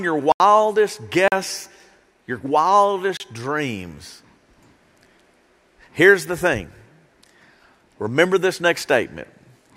your wildest guess, your wildest dreams, here's the thing. Remember this next statement.